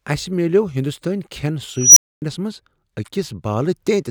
اَسہِ میلیٛوو ہندوستٲنۍ کھٮ۪ن سوٹزرلینٛڈس منٛز أکس بالہٕ تیٖنٛتس